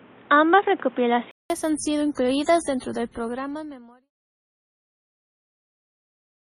Ambas recopilaciones han sido incluidas dentro del Programa Memoria del Mundo de la Unesco.